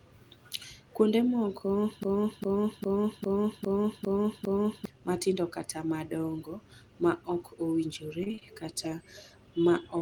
Kuonde moko matindo kata madongo ma ok owinjore kata ma